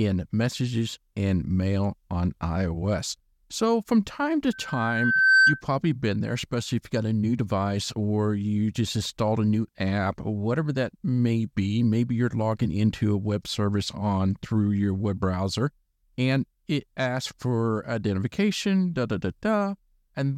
in messages and mail on iOS. So, from time to time, You've probably been there, especially if you've got a new device or you just installed a new app or whatever that may be. Maybe you're logging into a web service on through your web browser and it asks for identification, da da da da, and